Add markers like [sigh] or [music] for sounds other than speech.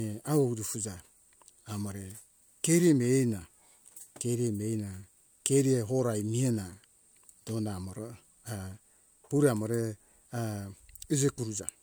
[hesitation] auwo ufufuza amare kerimbe hena kerimbe hena kerea horai mihena donda amoro a pure amore a izi kuruza